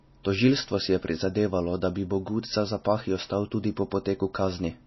Tožilstvo si je prizadevalo, da bi Bogut za zapahi ostal tudi po poteku kazni.